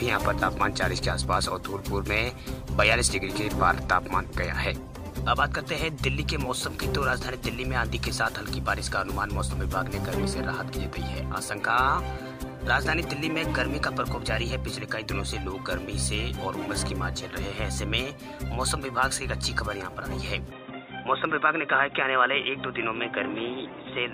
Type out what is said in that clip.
भी यहाँ पर तापमान 40 के आसपास और धूलपुर में 42 डिग्री के पार तापमान गया है अब बात करते हैं दिल्ली के मौसम की तो राजधानी दिल्ली में आंधी के साथ हल्की बारिश का अनुमान मौसम विभाग ने गर्मी से राहत की दी है आशंका राजधानी दिल्ली में गर्मी का प्रकोप जारी है पिछले कई दिनों से लोग गर्मी से और उमस की मार झेल रहे हैं ऐसे में मौसम विभाग से एक अच्छी खबर यहाँ पर आई है मौसम विभाग ने कहा है कि आने वाले एक दो दिनों में गर्मी से